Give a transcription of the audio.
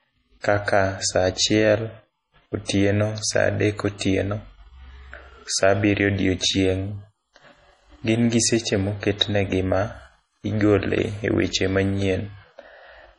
Kaka sa achiel otieno, sa adek otieno, sa abiriyo odiechieng. Gin gi seche ma oketnegi ma igole e weche manyien.